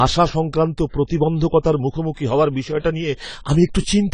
ভাষা সংক্রান্ত প্রতিবন্ধকতার মুখোমুখি হওয়ার বিষয়টা নিয়ে আমি একটু চিন্তিত।